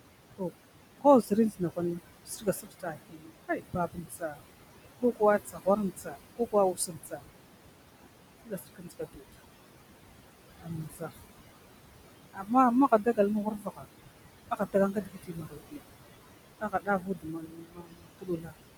to ko ʒrints srgasrg taki kai babr tsa kukuwa tsagharntsa, ko usntsa kai srga srg kdʒgadud am ʒarh, amma mahadagal ma whalvaha aha tagan kadgiti morodoiy a aha davud mtdula